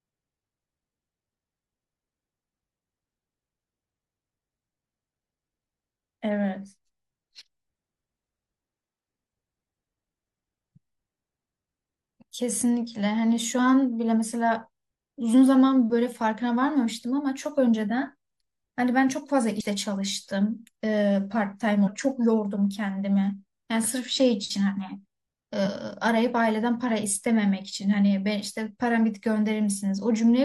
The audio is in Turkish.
Evet, kesinlikle. Hani şu an bile mesela uzun zaman böyle farkına varmamıştım ama çok önceden hani ben çok fazla işte çalıştım e, part-time olarak. Çok yordum kendimi. Yani sırf şey için hani e, arayıp aileden para istememek için. Hani ben işte param bitti gönderir misiniz? O cümleyi